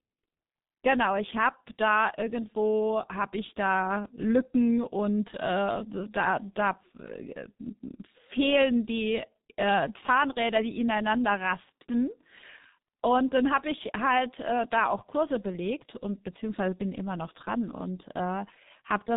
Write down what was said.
Genau, ich habe da irgendwo habe ich da Lücken und äh, da da äh, fehlen die äh, Zahnräder, die ineinander rasten. Und dann habe ich halt äh, da auch Kurse belegt und beziehungsweise bin immer noch dran und äh, habe da